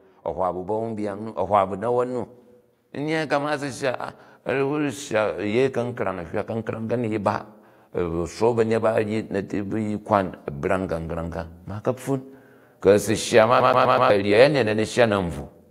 a̱ hwa bu ba̱uwum byang nu, a̱ hwa bu katon nu. Nnyyai ka nu a si shya a ru̱ yei ka̱nkrang, a̱ hywa ka̱nkrang kani yi ba, a̱ sook ba, a kwan a brang ka̱nkrang ka. Ma ka̱pfun ku̱ a̱ si shya ma, a̱ ryi a̱yanyet na̱ ni shya. na̱ u bvwo.